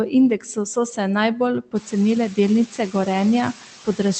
indeksu so se najbolj pocenile delnice Gorenja, podražile